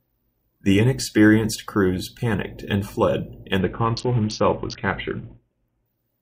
The inexperienced crews panicked and fled and the consul himself was captured.